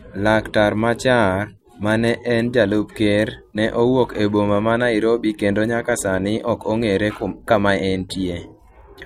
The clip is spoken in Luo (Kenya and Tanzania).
laktar Machar, mane en jalup ker, ne owuok e boma ma Nairobi kendo nyaka sani ok ong'ere kama entie